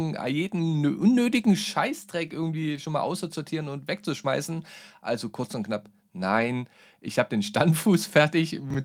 jeden unnötigen Scheißdreck irgendwie schon mal auszusortieren und wegzuschmeißen. Also kurz und knapp, nein, ich habe den Standfuß fertig mit